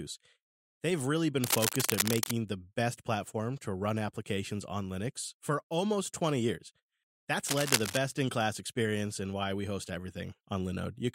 use. They've really been focused at making the best platform to run applications on Linux for almost 20 years. That's led to the best in class experience and why we host everything on Linode. You